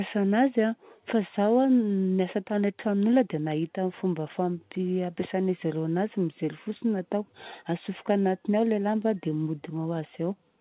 anazy an. Fa zaho niasa tany atranon'olona dia nahita fomba fampiasan'izy ireo anazy. Mijery fotsiny nataoko. Atsofoka anatiny ao ilay lamba dia miodogna ho azy ao.